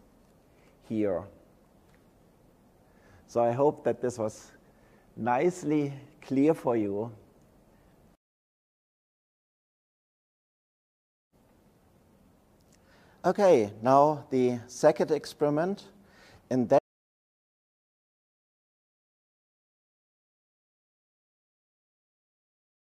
here. So I hope that this was nicely clear for you. Okay, now the second experiment. In that